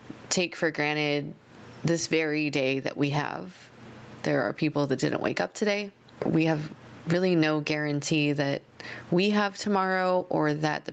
take for granted this very day that we have. There are people that didn't wake up today. We have really no guarantee that we have tomorrow or that the